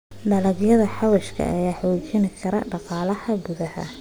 Dalagyada xawaashka ayaa xoojin kara dhaqaalaha gudaha.